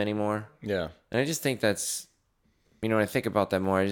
anymore yeah and i just think that's you know when i think about that more i just,